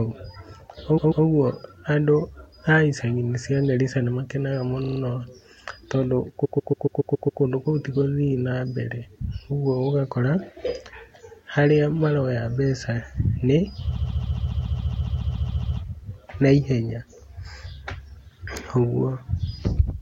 ũguo andũ a icagi-inĩ cia Garissa nimakenaga mũno, tondũ kũndũ kũu ti gũthiu na mbere, ũguo ũgakora, harĩa maroya mbeca nĩ, naihenya, ũguo.